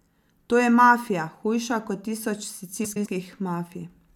To je mafija, hujša kot tisoč sicilskih mafij.